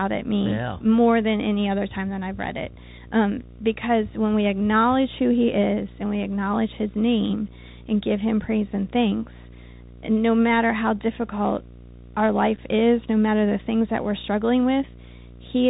out at me yeah. more than any other time that I've read it. Um, because when we acknowledge who he is and we acknowledge his name and give him praise and thanks, no matter how difficult our life is, no matter the things that we're struggling with, he